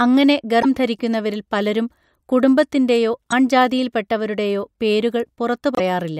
അങ്ങനെ ഗർഭംധരിക്കുന്നവരിൽ പലരും കുടുംബത്തിൻ്റെയോ ആൺജാതിയിൽപ്പെട്ടവരുടെയോ പേരുകൾ പുറത്തുപറയാറില്ല